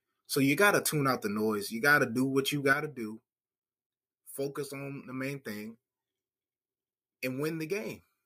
So you got to tune out the noise. You got to do what you got to do. Focus on the main thing and win the game.